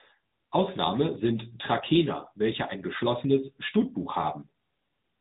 Ausnahme sind Trakehner, welche ein geschlossenes Stutbuch haben.